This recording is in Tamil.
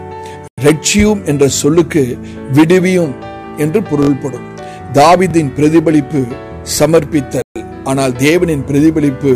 ரட்சியும் என்ற சொல்லுக்கு விடுவியும் என்று பொருள்படும் தாவிதின் பிரதிபலிப்பு சமர்ப்பித்தல் ஆனால் தேவனின் பிரதிபலிப்பு